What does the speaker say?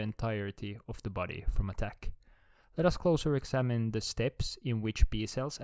entirety of the body from attack. Let us closer examine the steps in which B cells